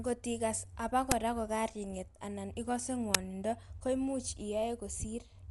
angot igas abakora kokaringet anan igosei ngwonindo, koimuch iyoe kosir